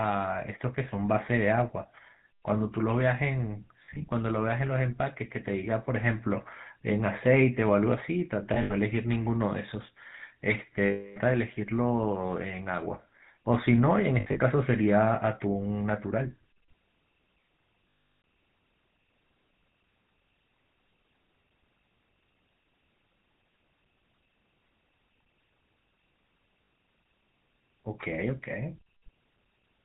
estos que son base de agua. Cuando tú lo veas en, sí, cuando lo veas en los empaques, que te diga, por ejemplo, en aceite o algo así, trata de no elegir ninguno de esos. Este, trata de elegirlo en agua. O si no, en ese caso sería atún natural. Ok, ok.